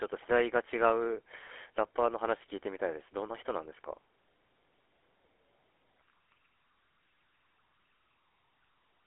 ちょっと世代が違うラッパーの話聞いてみたいです。どんな人なんですか